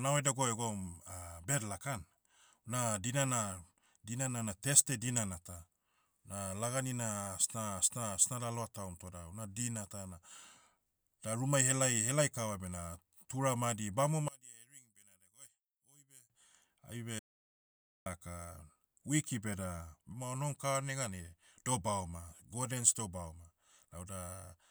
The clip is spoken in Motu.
nao edia gwauai egwaum, bad luck an. Na dinana- dinana na thursday dinana ta. Na lagani na, asna- asna- asna laloa taom toda una dina tana, da rumai helai, helai kava bena, tura madi bamo madi ring bena degwa oe, oibe. Aibe, daka, wiki beda, bema onohom kava neganai, dobaoma. godens dobaoma. Lauda,